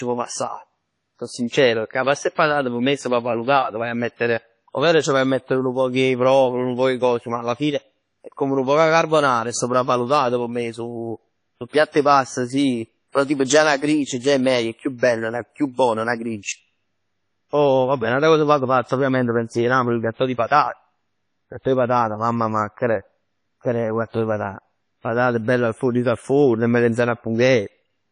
proprj assaj. So sincero pecchè 'a past 'e patat p' me è sopravvalutato, vaj 'a mettere, 'o ver c' vaj 'a mettere nu poc 'e provola, nu poc 'e cos, ma alla fine è come nu poc 'a carbonara, è sopravvalutata p' me. So piatt 'e pasta sì, però tipo già 'na gricia, già è meglio, è chiù bell 'na, è chiù bona 'na gricia. Poj vabbè n'ata cosa che vag pazz, ovviamente penz 'e Napoli è 'o gattò di patate. 'O gattò 'e patan mamma mà che d'è. Che d'è 'o gattò 'e patan. Patan bell al forno, riso al forno, 'e melanzan 'a funghett.